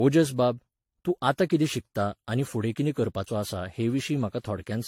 ओजस बाब, तूं आता कितें शिकता आनी फुडें कितें करपाचो आसा हेविशीं म्हाका थोडक्यान